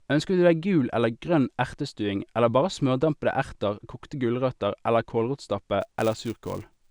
Ønsker du deg gul eller grønn ertestuing - eller bare smørdampede erter, kokte gulrøtter eller kålrotstappe eller surkål?